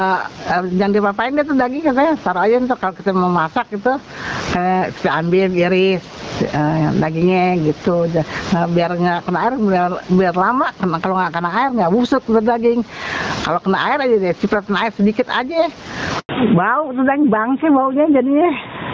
jangan dipapain, itu daging kite taruh aja, kalau kite mau masak itu kite ambil, iris dagingnye gitu. Biar nggak kena air, biar lama, kalau nggak kena air nggak busuk tuh daging. Kalau kena air aja deh, ciprat kena air sedikit aja, bau itu daging, bangke baunya jadinya.